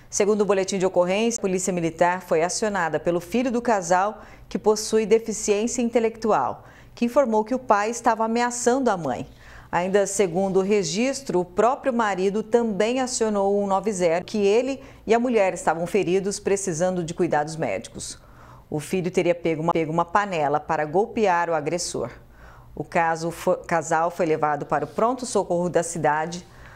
Segundo o boletim de ocorrência, polícia militar foi acionada pelo filho do casal, que possui deficiência intelectual, que informou que o pai estava ameaçando a mãe. Ainda segundo o registro, o próprio marido também acionou o 190, que ele e a mulher estavam feridos, precisando de cuidados médicos. O filho teria pego uma panela para golpear o agressor. O caso foi, casal foi levado para o pronto-socorro da cidade,